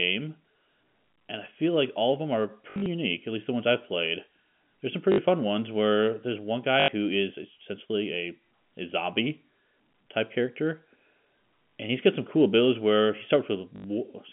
game, and I feel like all of them are pretty unique, at least the ones I've played. There's some pretty fun ones where there's one guy who is essentially a, a zombie type character, and he's got some cool abilities where he starts with